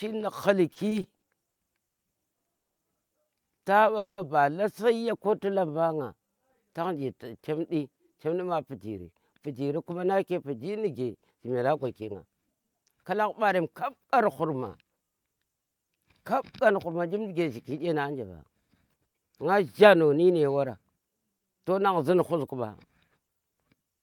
nu hulki ta ɓa ba lasai ya ku ti lamba tang ji chem ɗi ma pijiri, pijiri kuma nake piji nige jimera gwaki nga, kalak ɓarem kap kan khurma kap kan khurma njip nuke a zhiki kyeni anje mba ba nga jhano nune wara to ngan zin husku mba